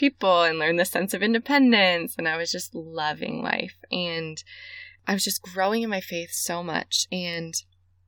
people and learn the sense of independence. And I was just loving life. And I was just growing in my faith so much. And